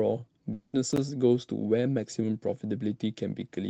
all businesses goes to where maximum profitability can be gleaned